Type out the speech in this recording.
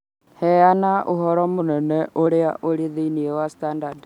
Heana ũhoro munene ũrĩa ũrĩ thĩinĩ wa standard